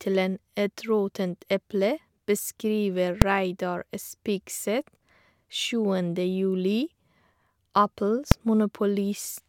tittelen «Et råttent eple» beskriver Reidar Spigseth 7. juli Apples monopolistiske